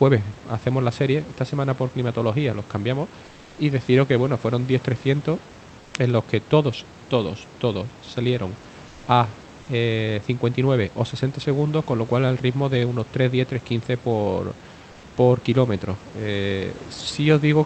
jueves hacemos la serie, esta semana por climatología los cambiamos y deciros que bueno, fueron 10.300 en los que todos todos, todos salieron a 59 eh, o 60 segundos, con lo cual al ritmo de unos 3, 10, 3, 15 por, por kilómetros. Eh, si os digo